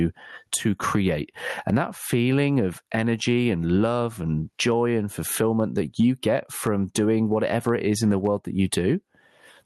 to create. And that feeling of energy and love and joy and fulfillment that you get from doing whatever it is in the world that you do,